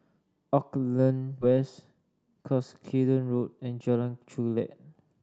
Auckland West Cuscaden Road and Jalan Chulek